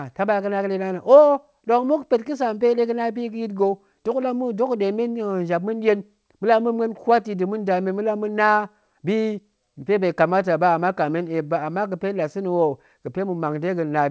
ga̱nɗe nang nna̱ a oh ɗong muk pet ga̱sampe de ga̱na biyi ga̱yit ga̱, dok ga̱ɗe men njap manɗien ma̱nɗe la ma̱ muan kwat li nda̱ ma̱nda men, ma̱ɗe ma̱nabi ga̱pe ya kamata ba, ama ka men eep ba, ama ga̱pe nɗasa̱na ho, ga̱pe ma mang dega na